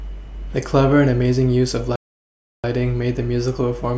the clever and amazing use of lighting made the musical performance